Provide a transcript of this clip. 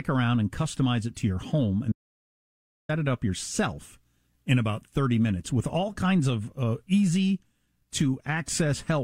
around and customize it to your home, and set it up yourself in about 30 minutes with all kinds of uh, easy to access help